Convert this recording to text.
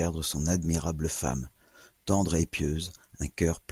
perdre son admirable femme, tendre et pieuse, un coeur